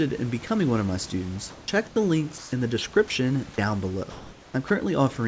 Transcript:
in becoming one of my students, check the links in the description down below. I'm currently offering